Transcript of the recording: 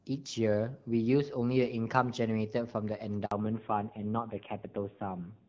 each year we use only the income generated from the endowment fund and not the capital sum